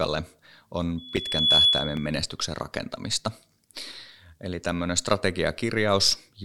– on pitkän tähtäimen menestyksen rakentamista. Eli tämmöinen strategiakirjaus